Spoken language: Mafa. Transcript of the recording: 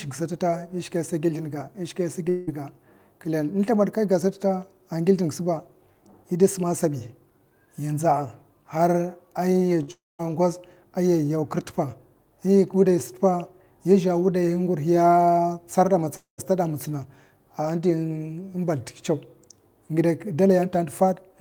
shiki shika isa gi sldinga i shika isa gi slidin klam in slimbada kai ga satata agi slidinga ida sima'a sali inza'a, har i tswa ngoz i yaw kir tippa inyiga wuɗaigasa tippa yizhan wuɗaiya inngurhiya tsarid a matsakiya stadda a mitsina a dina'a baslita ta tsaw ngidakakke da'aiya fad